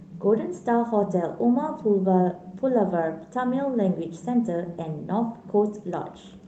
Golden Star Hotel Umar Pulaver Pulavar Tamil Language Centre and North Coast Lodge